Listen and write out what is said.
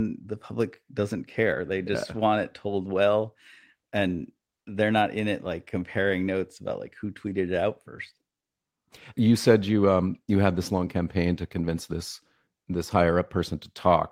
the public doesn't care. They just yeah. want it told well. And they're not in it like comparing notes about like who tweeted it out first. You said you um, you had this long campaign to convince this this higher up person to talk.